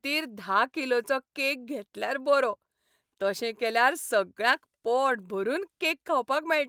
खातीर धा किलोचो केक घेतल्यार बरो. तशें केल्यार सगळ्यांक पोटभरून केक खावपाक